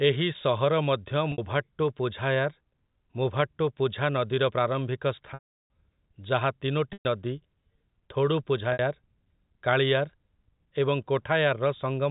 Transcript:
ଏହି ସହର ମଧ୍ୟ ମୁଭାଟ୍ଟୁପୁଝାୟାର୍, ମୁଭାଟ୍ଟୁପୁଝା ନଦୀର ପ୍ରାରମ୍ଭିକ ସ୍ଥାନ, ଯାହା ତିନୋଟି ନଦୀ, ଥୋଡୁପୁଝାୟାର୍, କାଳିୟାର୍ ଏବଂ କୋଠାୟାର୍‌ର ସଙ୍ଗମ